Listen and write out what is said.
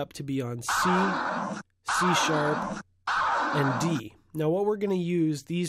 up to be on C, C sharp, and D. Now what we're going to use these